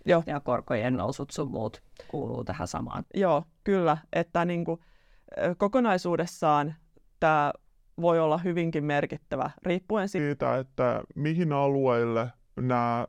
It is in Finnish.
ja korkojen nousut sun muut kuuluu tähän samaan. Joo, kyllä. Että niin kuin, eh, kokonaisuudessaan tämä voi olla hyvinkin merkittävä, riippuen siitä, että mihin alueille nämä